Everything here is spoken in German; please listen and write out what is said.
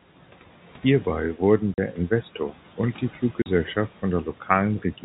Hierbei wurden der Investor und die Fluggesellschaft von der lokalen